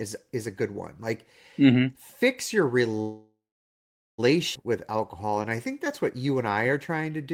is is a good one like mm-hmm. fix your relationship with alcohol and i think that's what you and i are trying to